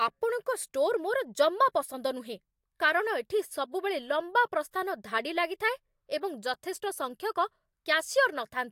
ଆପଣଙ୍କ ଷ୍ଟୋର୍ ମୋର ଜମା ପସନ୍ଦ ନୁହେଁ, କାରଣ ଏଠି ସବୁବେଳେ ଲମ୍ବା ପ୍ରସ୍ଥାନ ଧାଡ଼ି ଲାଗିଥାଏ, ଏବଂ ଯଥେଷ୍ଟ ସଂଖ୍ୟକ କ୍ୟାଶିୟର ନଥାନ୍ତି।